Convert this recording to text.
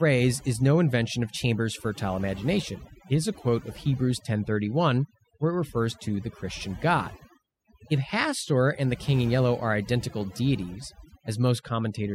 phrase is no invention of Chambers' fertile imagination. It is a quote of Hebrews 10:31 where it refers to the Christian God. If Hastur and the king in yellow are identical deities, as most commentators